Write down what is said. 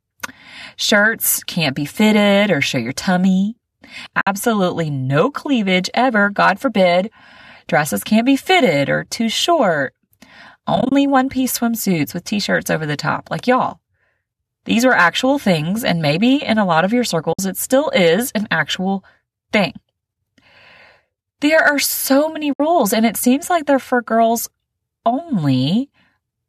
Shirts can't be fitted or show your tummy. Absolutely no cleavage ever, God forbid. Dresses can't be fitted or too short. Only one piece swimsuits with t shirts over the top, like y'all. These were actual things, and maybe in a lot of your circles, it still is an actual thing. There are so many rules, and it seems like they're for girls only